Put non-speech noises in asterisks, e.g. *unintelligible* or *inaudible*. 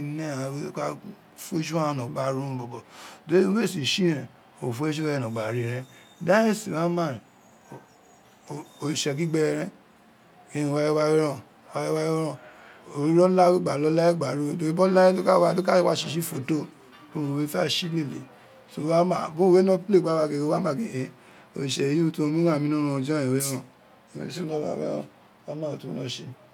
ne ku fun eji a ghanno gba ri urun bobo teri duesi tse ren o fun eju re no gbabri ren daghan ee si a ma ren oriste gingbe re ren gin wawe ren wawe wawe ren wo lola gba lola gba ri ren eyi biri ola we nogba wa nogba wa nogba wa tsitsi ifoto owru re fe tsi lele biri uriun we nogba kpe gba wa gege wo wa ma gigin e oritse eyi urun to wo mu ghan mi ni onu ojooren we *noise* ren *unintelligible* wo wa ma urun ti wo